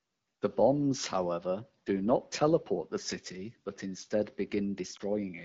The bombs, however, do not teleport the city but instead begin destroying